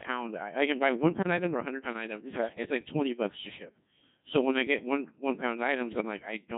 pound. I-, can buy one pound item or a 100 pound item. Okay. It's like 20 bucks to ship. So when I get one one pound items, I'm like, I